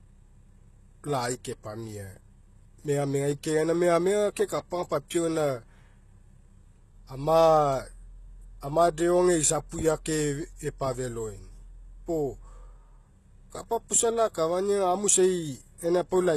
lai kepamiai megamegai ke gaina megamega kekapa aga papiau gaina ama ama'a deo ega isapu eake epafeloi, puo kapapuo isa lakafania aga amu isa pau